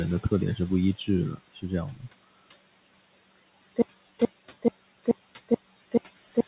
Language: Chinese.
人的特点是不一致的，是这样吗？对。